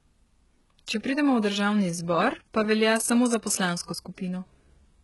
Če pridemo v državni zbor, pa velja samo za poslansko skupino.